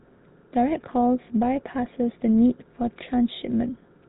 direct calls bypasses the need for transshipment